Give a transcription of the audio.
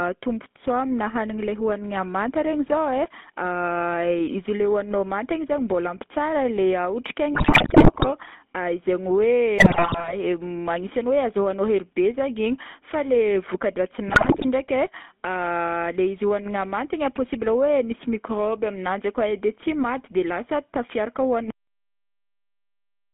Tombontsoa amina hagniny leha hoagnina manta regny zao a izy i le hoagniny manta igny zao mbola ampy tsara le otrik'aigny agnatiny akao zegny hoe e- agnisan'ny hoe azahoagnao hery be zegny igny fa le voka-dratsignajy ndraiky e le izy hoagnina manta igny e possible hoe misy microbe aminajy akao e de tsy maty de lasa tafiaraka hoagninao